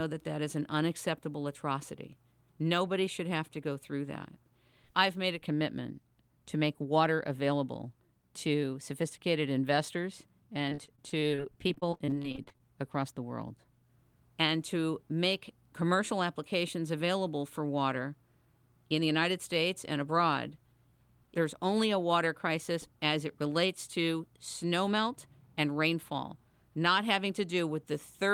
that that is an unacceptable atrocity. Nobody should have to go through that. I've made a commitment to make water available to sophisticated investors and to people in need across the world, and to make commercial applications available for water in the United States and abroad, there's only a water crisis as it relates to snowmelt and rainfall, not having to do with the third